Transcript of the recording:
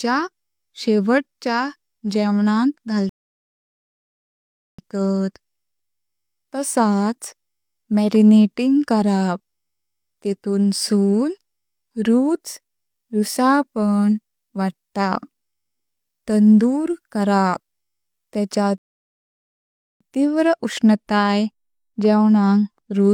शेवटच्या जेवणांत घालतात। तसाच मॅरीनेटिंग करप तेथुन सुं रुछ, रुसल्पण वडता। तंदूर करप तेची तीव्र उष्णताय जेवणाक